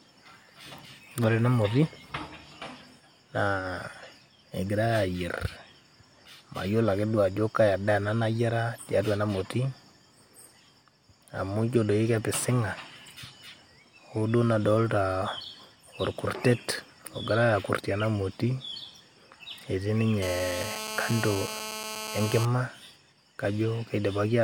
ore ena moti naa egirae ayierr mayiolo ake duo ajo kaa daa ena nayiara titua enamoti amu ijio doi kepising'a hooduo nadolta orkurtet ogirae akurrtie ena moti etii ninye kando enkima kajo kidipaki